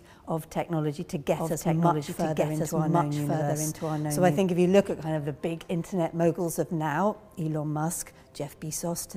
of technology to get us much further into our known universe. So I think if you look at kind of the big internet moguls of now, Elon Musk, Jeff Bezos, to